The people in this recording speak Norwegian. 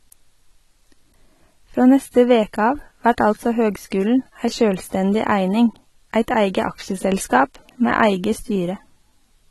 Frå neste veke av vert altså høgskulen ei sjølvstendig eining, eit eige aksjeselskap med eige styre.